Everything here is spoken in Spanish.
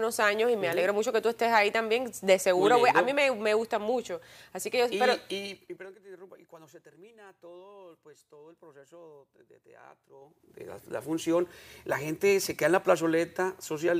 algunos años y me alegro mucho que tú estés ahí también también, de seguro, a mí me, gusta mucho. Así que yo espero... Y, cuando se termina todo, pues, todo el proceso de teatro, de la función, la gente se queda en la plazoleta, socializa,